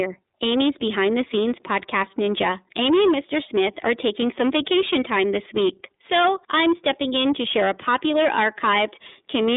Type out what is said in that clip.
here. Amy's behind the scenes podcast ninja. Amy and Mr. Smith are taking some vacation time this week. So I'm stepping in to share a popular archived